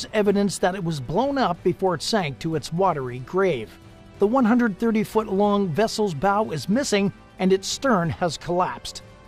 evidence that it was blown up before it sank to its watery grave. The 130 foot long vessel's bow is missing and its stern has collapsed.